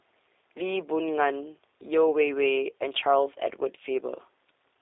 Lee Boon Ngan Yeo Wei Wei and Charles Edward Faber